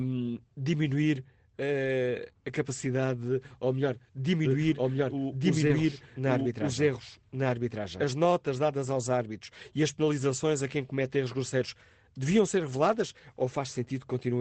hum, diminuir uh, a capacidade, ou melhor, diminuir o, os erros na arbitragem. As notas dadas aos árbitros e as penalizações a quem comete erros grosseiros deviam ser reveladas ou faz sentido que continuem